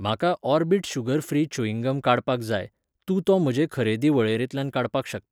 म्हाका Orbit sugar free chewing gum काडपाक जाय, तूं तो म्हजे खरेदी वळेरेंतल्यान काडपाक शकता?